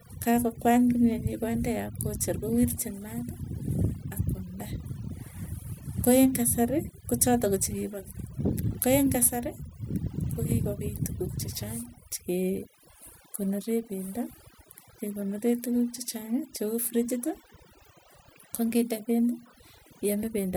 kakokwany kimyetnyii kondee yoo, kocher kowirchin maati, akwamnda. Koeng kasari ko chotok ko chikipo keny ko eng kasarii, ko kikopiit tuguuk chechang chekee konoren pendo kekonoree tukuk chechang'ii cheu fridge ko nginde pendo iame pendo